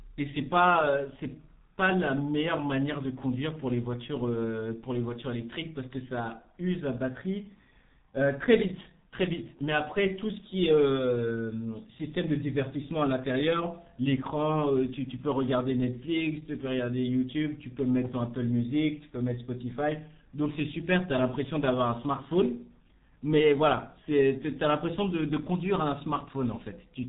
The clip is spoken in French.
et c'est pas euh, c'est pas la meilleure manière de conduire pour les voitures euh, pour les voitures électriques parce que ça use la batterie euh, très vite, très vite. Mais après, tout ce qui est euh, système de divertissement à l'intérieur, l'écran, euh, tu, tu peux regarder Netflix, tu peux regarder YouTube, tu peux mettre ton Apple Music, tu peux mettre Spotify. Donc c'est super, tu as l'impression d'avoir un smartphone. Mais voilà, c'est, t- t'as l'impression de, de conduire un smartphone en fait. Tu,